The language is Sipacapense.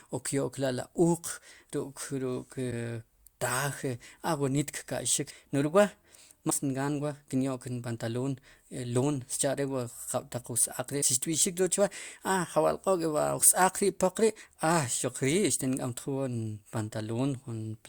k'o kyo'k la' ri uq ruk', ruk traje a wooniit kka'yxik no'j ri wa' más ngaan kinyo'k npantaloon loon sicha'are'wa'jab'taq wsaaq si xtb'i'xik chwa a jab'alq'o 'wa' s-aaq ri poq rii a xuq rii xtin k'amtjul wa' jun pantaloon jun